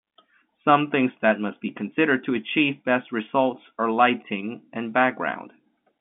Some things that must be considered to achieve best results are lighting and background.